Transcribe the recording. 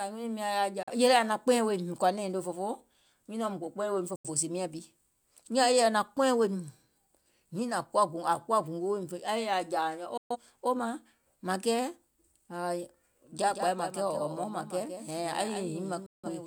nyunùim nyȧŋ yaȧ jawa, yè nyaŋ naŋ kpɛlɛ̀ŋ weèim mìŋ kɔ̀ȧ nɛ̀ɛ̀ŋ nyiŋ noo fòfoo, nyùnɔ̀ɔŋ gò kpɛɛ̀ŋ weèim fè fòòsì miȧŋ bi, miȧŋ yè nyaŋ naŋ kpɛɛ̀ŋ weèim, ȧŋ kuwa gòngo weèim, oldma mȧŋ kɛɛ̀, ȧȧ jaȧkpȧi mȧŋ kɛɛ̀ ɔ̀ɔ̀ hmɔŋ mȧŋ kɛɛ̀, aŋ yè nyiiŋ hiŋ maŋ weè nyiŋ,